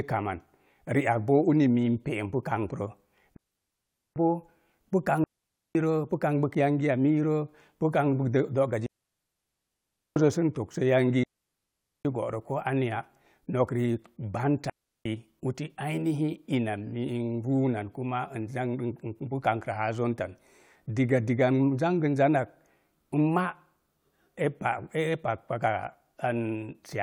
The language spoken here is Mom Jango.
kaman. Ri'ak boo uni mii pe'na kambrə. boo, pu kan, miirə, pu kangbuk yangiya miirə, pu kangbuk do'ga zə sən toksə yangi sii go'rə ko anya. Nok rii, banta eti uti ina miin n ruunan npu kankrə haa. Diga diga n zangən zannak, n ma’ e pah e paka an